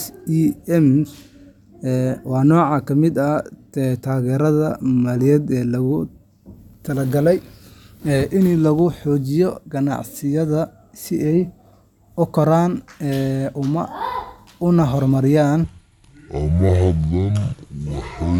SMEs waa nooc ka mid ah taageerada maaliyadeed oo loogu talagalay in lagu xoojiyo ganacsiyadaas si ay u koraan una horumaraan. Amaahdani waxay